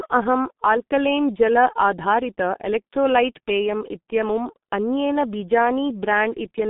अहं आल्कलेन् जल आधारित एलेक्ट्रोलैट् पेयम् इत्यमुम् अन्येन बीजानि ब्र्याण्ड् इत्यनेन